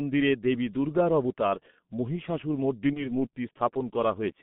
মন্দিরে দেবী দুর্গার অবতার, মহিষাসুরমর্দিনীর মূর্তি স্থাপন করা হয়েছে।